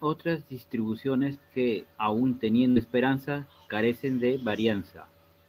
otras distribuciones que, aun teniendo esperanza, carecen de varianza.